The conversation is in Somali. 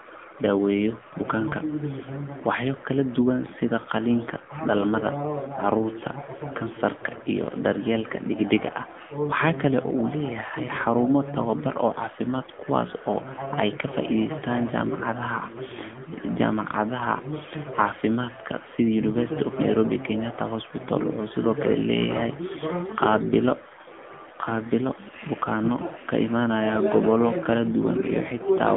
daweeyo bukaanka, waaxyo kala duwan sida qalliinka, dhalmada, carruurta, kansarka, iyo daryeelka degdega ah. Waxa kale oo uu leeyahay xarumo tababar oo caafimaad kuwaas oo ay ka faa’iidaystaan jaamacadaha caafimaadka sida University of Nairobi. Kenyatta Hospital wuxuu sidoo kale qaabilaa bukaanno ka imanaya gobollo kala duwan iyo xitaa